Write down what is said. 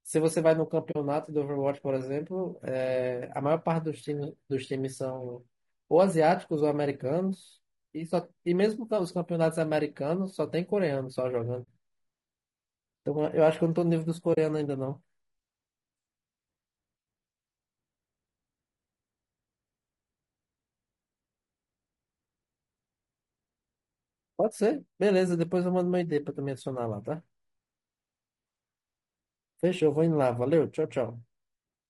se você vai no campeonato do Overwatch, por exemplo, é, a maior parte dos times, dos times são ou asiáticos ou americanos. E, só, e mesmo os campeonatos americanos só tem coreano só jogando. Então eu acho que eu não tô no nível dos coreanos ainda não. Pode ser? Beleza, depois eu mando meu ID pra tu me adicionar lá, tá? Fechou, vou indo lá. Valeu, tchau, tchau.